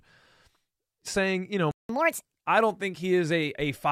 Saying, you know, Moritz, I don't think he is a a five,